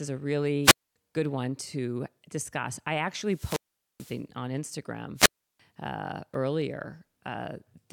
is a really good one to discuss. I actually on Instagram uh, earlier uh,